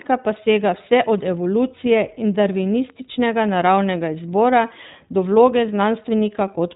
pa sega vse od evolucije in darvinističnega naravnega izbora do vloge znanstvenika kot